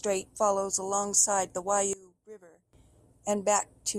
straight follows alongside the Waiau River and back to